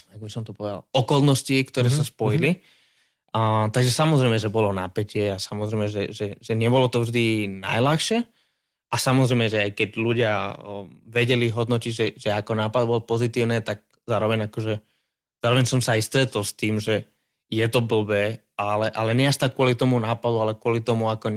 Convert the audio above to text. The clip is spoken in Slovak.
ako by som to povedal, okolností, ktoré mm-hmm. sa mhm, spojili. Mm-hmm. Uh, takže samozrejme, že bolo napätie a samozrejme, že, že, že nebolo to vždy najľahšie, a samozrejme, že aj keď ľudia vedeli hodnotiť, že, že ako nápad bol pozitívne, tak zároveň akože, zároveň som sa aj stretol s tým, že je to blbé, ale, ale nie až tak kvôli tomu nápadu, ale kvôli tomu, ako